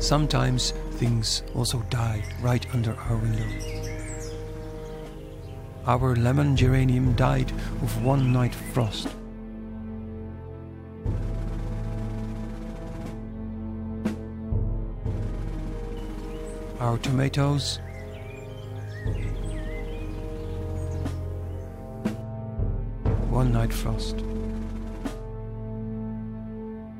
Sometimes things also die right under our window. Our lemon geranium died of one night frost. Our tomatoes one night frost.